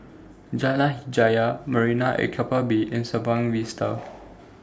Jalan Hajijah Marina At Keppel Bay and Sembawang Vista